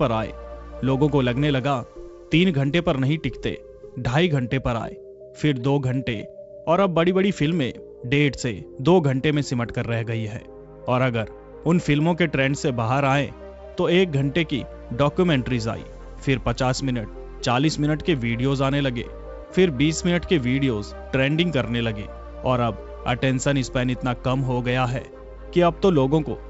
पर आए लोगों को लगने लगा तीन घंटे पर नहीं टिकते ढाई घंटे पर आए फिर दो घंटे और अब बड़ी बड़ी फिल्में डेढ़ से दो घंटे में सिमट कर रह गई है और अगर उन फिल्मों के ट्रेंड से बाहर आए तो एक घंटे की डॉक्यूमेंट्रीज आई फिर पचास मिनट चालीस मिनट के वीडियोज आने लगे फिर बीस मिनट के वीडियोज ट्रेंडिंग करने लगे और अब अटेंशन स्पैन इतना कम हो गया है कि अब तो लोगों को